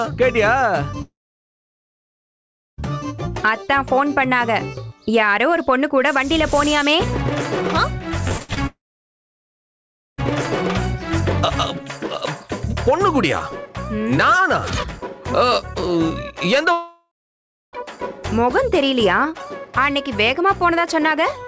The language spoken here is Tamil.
கேட்டியா அத்தான் ஃபோன் பண்ணாங்க யாரோ ஒரு பொண்ணு கூட வண்டியில போனியாமே பொண்ணு கூடியா நானா எந்த முகம் தெரியலையா அன்னைக்கு வேகமா போனதா சொன்னாங்க